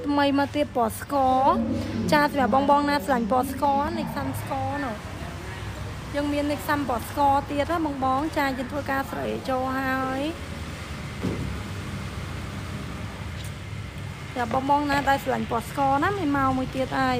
ថ្មីមកទៀតពណ៌ស្ករចាសម្រាប់បងបងណាស្រឡាញ់ពណ៌ស្ករនេះសាំស្ករនោះយើងមាននេះសាំពណ៌ស្ករទៀតណាបងបងចាយើងធ្វើការស្រីចូលហើយចាបងបងណាដែលស្រឡាញ់ពណ៌ស្ករណាមានមកមួយទៀតហើយ